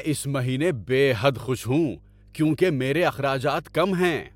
اس مہینے بے حد خوش ہوں کیونکہ میرے اخراجات کم ہیں۔